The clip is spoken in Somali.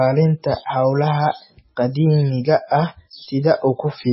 Ilaalinta Hawlaha Qadiimiga ah sida ugu